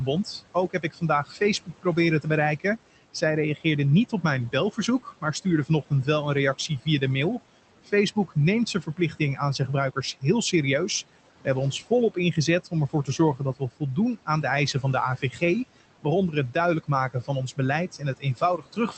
Ook heb ik vandaag Facebook proberen te bereiken. Zij reageerde niet op mijn belverzoek, maar stuurde vanochtend wel een reactie via de mail. Facebook neemt zijn verplichting aan zijn gebruikers heel serieus. We hebben ons volop ingezet om ervoor te zorgen dat we voldoen aan de eisen van de AVG, waaronder het duidelijk maken van ons beleid en het eenvoudig terugvinden